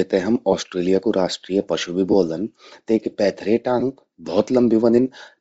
जेते हम ऑस्ट्रेलिया कु राष्ट्रीय पशु भी ब्वोलदन, तेकि पैथरे टांग भौत लंबी ह्वंदिन।